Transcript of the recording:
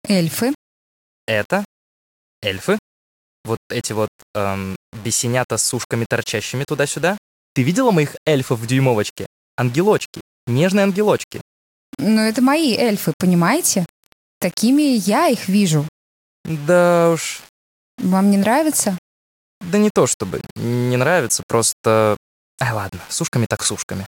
Эльфы. Это? эльфы, вот эти вот эм, бесенята с ушками торчащими туда-сюда. Ты видела моих эльфов в дюймовочке? Ангелочки, нежные ангелочки. Ну, это мои эльфы, понимаете? Такими я их вижу. Да уж. Вам не нравится? Да не то чтобы. Не нравится, просто... Ай, ладно, с ушками так с ушками.